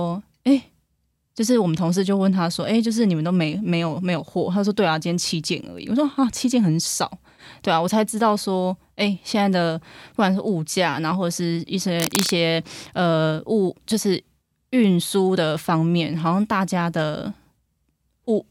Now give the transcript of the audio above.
哎，就是我们同事就问他说，哎，就是你们都没没有没有货？他说对啊，今天七件而已。我说啊，七件很少。对啊，我才知道说，哎，现在的不管是物价，然后或者是一些一些呃物，就是运输的方面，好像大家的。物